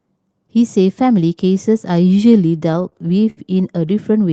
he said family cases are usually dealt with in a different